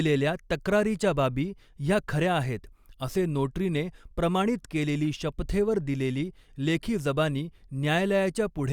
दिलेल्या तक्रारीच्या बाबी ह्या खऱ्या आहेत असे नोटरीने प्रमाणित केलेली शपथेवर दिलेली लेखी जबानी न्यायालयाच्या पुढे